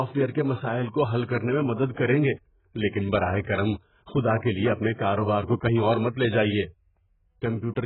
Soft where کے مسائل کو حل کرنے میں مدد کریں گے لیکن براہ کرم، خدا کے لیے اپنے کاروبار کو کہیں اور مت لے جائیے۔ (کمپیوٹر